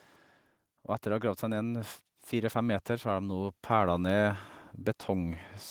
Og etter å ha gravd seg ned en f fire fem meter så har dem nå pæla ned betongsøyler